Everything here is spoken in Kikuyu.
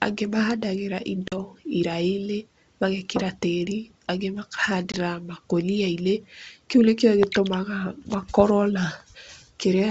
angĩ mahandagĩra indo iraĩ-inĩ magekĩra tĩri, angĩ makahandĩra makũnia-inĩ, kĩu nĩkĩo gĩtũmaga makorwo na kĩrĩa